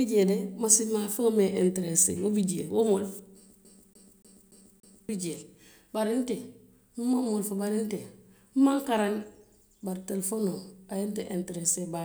jee de masinmaa feŋo maŋ i enteresee, wolu be jee le. Bari nte nmaŋ moolu fo, bari nte n maŋ karaŋ, bari telefonoo a ye n enteresee le